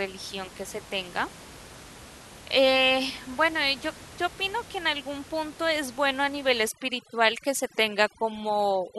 religión que se tenga. Eh, bueno, y yo, yo opino que en algún punto es bueno a nivel espiritual que se tenga como